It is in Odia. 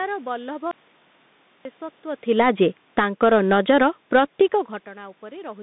ବଲ୍ଲଭଭାଇଙ୍କର ବିଶେଷତ୍ୱ ଥିଲା ଯେ, ତାଙ୍କର ନଜର ପ୍ରତ୍ୟେକ ଘଟଣା ଉପରେ